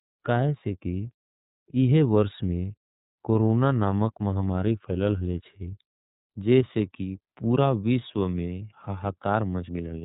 काईसे की इहे वर्ष में कोरोणा नामक महमारी फैलल हले ज़े, जैसे की पूरा वीश्व में हाहाकार मज़गिल हले